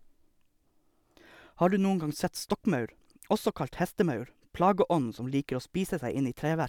Har du noen gang sett stokkmaur, også kalt hestemaur, plageånden som liker å spise seg inn i treverket?